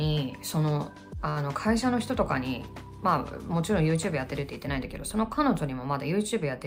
にそのあの会社の人とかにまあもちろん YouTube やってるって言ってないんだけどその彼女にもまだ YouTube やって